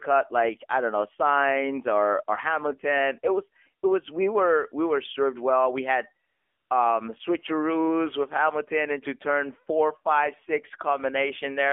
like I don't know Sainz or or Hamilton. It was it was we were we were served well. We had um switcheroos with Hamilton into turn four, five, six combination